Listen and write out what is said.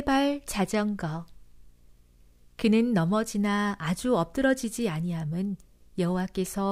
세발 자전거 그는 넘어지나 아주 엎드러지지 아니함은 여호와께서